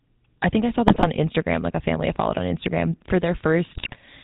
I think I saw this on Instagram, like a family I followed on Instagram for their first